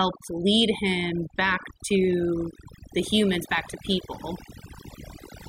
helped lead him back to the humans, back to people.